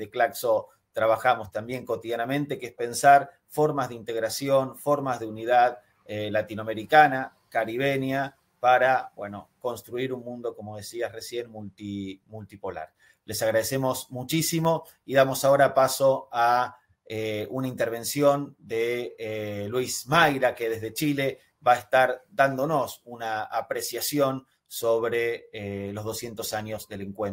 Claxo trabajamos también cotidianamente, que es pensar formas de integración, formas de unidad eh, latinoamericana, caribeña, para, bueno, construir un mundo, como decías recién, multipolar. Les agradecemos muchísimo y damos ahora paso a eh, una intervención de eh, Luis Mayra, que desde Chile va a estar dándonos una apreciación sobre eh, los 200 años del